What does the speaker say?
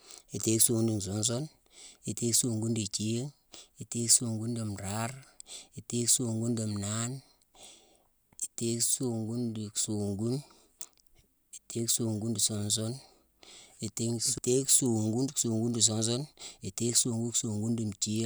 Itééghi songune di suun sune, itééghi songune di nthiigh, itééghi songune di nraare, itééghi songune di nnaane, itééghi songune di songune, itééghi songune di suun sune, itééghi songune di songune di suun sune, itééghi songune di songune di nthiigh,